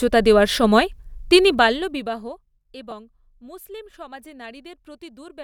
দেওয়ার সময় তিনি বাল্যবিবাহ এবং মুসলিম সমাজে নারীদের প্রতি